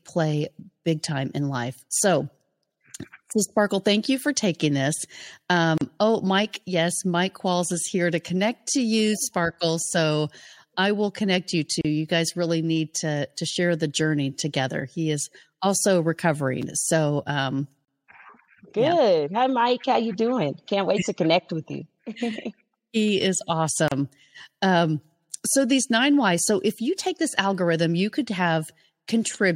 play big time in life. So, so Sparkle, thank you for taking this. Um, oh, Mike, yes, Mike Qualls is here to connect to you, Sparkle. So I will connect you to. You guys really need to to share the journey together. He is also recovering. So um, good. Yeah. Hi, Mike. How you doing? Can't wait to connect with you. he is awesome. Um, so these nine whys. So if you take this algorithm, you could have contribute,